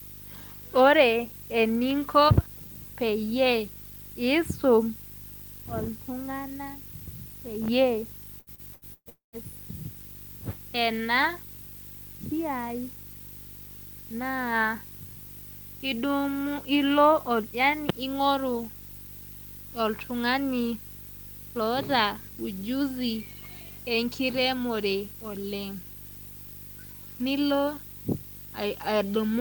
Ore eninko peyie isun iltung'ana peyie ees ena siai naa idumu ilo ing'oru oltung'ani loota ujuzi lee nkiremore oleng'. Nilo adumu